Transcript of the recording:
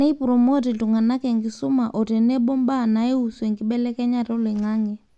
teneipromote iltungana enkisuma o tenebo mbaa naihusu enkibelekenya oloingange